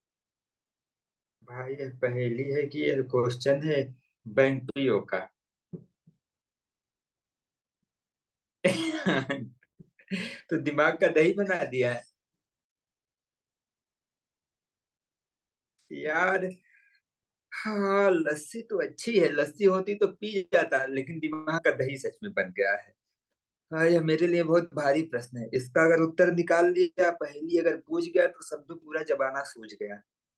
भाई यह पहेली है कि यह क्वेश्चन है बैंटियो का तो दिमाग का दही बना दिया है यार हाँ लस्सी तो अच्छी है लस्सी होती तो पी जाता लेकिन दिमाग का दही सच में बन गया है हाँ यह मेरे लिए बहुत भारी प्रश्न है इसका अगर उत्तर निकाल लिया पहेली अगर पूछ गया तो समझो पूरा जमाना सूझ गया